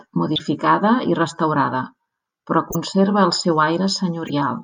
modificada i restaurada, però conserva el seu aire senyorial.